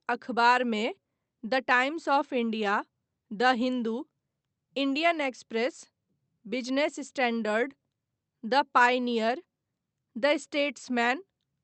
अखबारमे the Times of India, the Hindu, Indian Express, Business Standard, the Pioneer, the statesman,